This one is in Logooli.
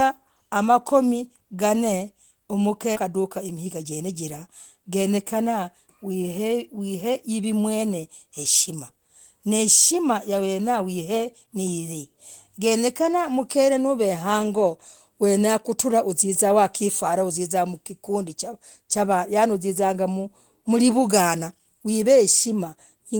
amakumi game mkele wakadukah, migaa. jinejira. yenenakah, hiveemwen. heshima, na heshima n yenyekene huive nihii. genyekana mkere. nuvehangoo. wenakutra, ziza. wakifara. uzizah. mwakikundiii. Chah, yani. huzizanga mlivuganah. ya